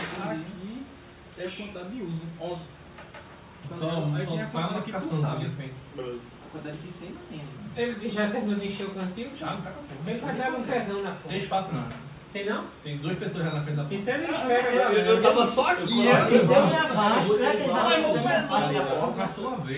aqui é quantidade de uso. 11. Só, um só tem a forma que tu sabe, assim. A quantidade de 100 não tem. Né? Ele já terminou de encher o cantinho? Já, não tá com Ele vai dar um pezão na porta. Tem espaço não. Tem não? Tem duas pessoas já na frente da porta. Então ele espera. Eu, eu, eu tava só aqui, eu. Né? Né, ele deu né? vasca. Ai, meu pezão. Na sua vez,